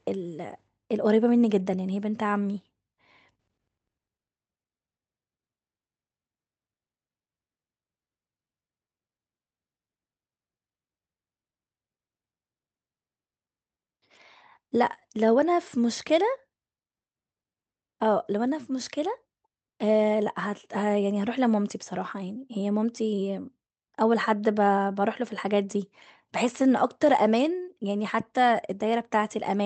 ال... القريبه مني جدا يعني هي بنت عمي لا لو انا في مشكله اه لو انا في مشكله آه لا هت... ه- يعني هروح لمامتي بصراحه يعني هي مامتي اول حد ب... بروح له في الحاجات دي بحس ان اكتر امان يعني حتى الدايره بتاعتي الامان